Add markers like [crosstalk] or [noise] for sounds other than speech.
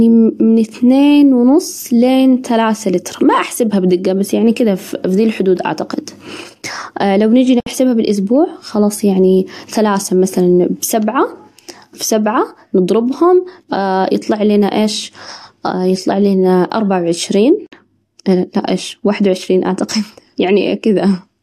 من اثنين ونص لين ثلاثة لتر ما أحسبها بدقة بس يعني كذا في ذي الحدود أعتقد، لو نجي نحسبها بالأسبوع، خلاص يعني ثلاثة مثلاً سبعة في سبعة نضربهم يطلع لنا إيش؟ يطلع لنا أربعة وعشرين، لا عش ،لا واحد وعشرين [laughs] أعتقد يعني كذا.